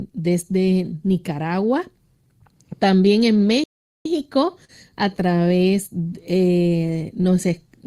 desde Nicaragua. También en México, a través, de eh, nos escuchan